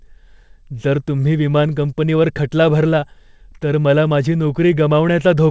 जर तुम्ही विमान कंपनीवर खटला भरला तर मला माझी नोकरी गमावण्याचा